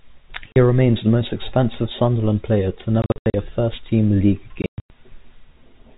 He remains the most expensive Sunderland player to never play a first-team league game.